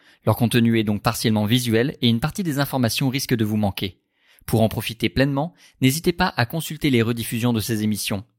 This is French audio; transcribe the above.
Leur contenu est donc partiellement visuel et une partie des informations risque de vous manquer. Pour en profiter pleinement, n'hésitez pas à consulter les rediffusions de ces émissions.